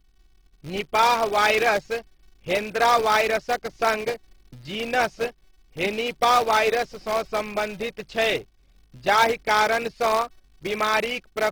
Nipah virus Hendra वायरसक सङ्ग genus हेनिपावायरससँ सम्बन्धित छै, जाहि कारणसँ बीमारीक